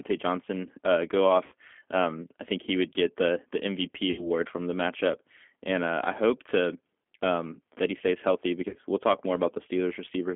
Johnson uh, go off. Um, I think he would get the the MVP award from the matchup, and uh, I hope to um, that he stays healthy because we'll talk more about the Steelers receivers